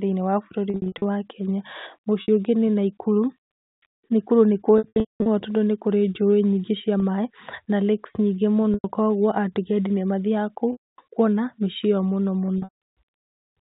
thĩiniĩ wa bũrũri witũ wa Kenya, mũciĩ ũngĩ nĩ Naikuru, Naikuru nĩkũĩkaine mũno tondũ nĩkũrĩ njũĩ nyingĩ cia maaĩ na lakes nyingĩ mũno, kũgwo agendi nĩ mathiaga kũu kuona mĩciĩ ĩyo mũnomũno.